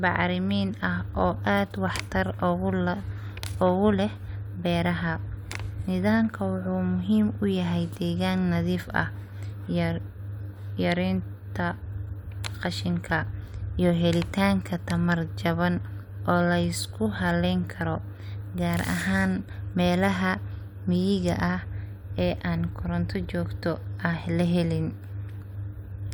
bac Rimin ah oo aad wax tar ogu leh beraha jidanka waxuu muhim ku yahay degaan nadiif ah yarenta qashinka iyo helitanka tamar Jaban oo lisugu haleyn karo gar ahan melaha miyiga ah ee anku koranto jogto aan lahelin